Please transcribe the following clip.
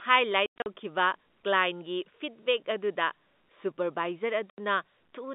highlight ꯇꯧꯈꯤꯕ ꯀ꯭ꯂꯥꯏꯟꯠꯒꯤ feedback ꯑꯗꯨꯗ ꯁꯨꯄꯔꯚꯥꯏꯖꯔ ꯑꯗꯨꯅ ꯊꯨꯅ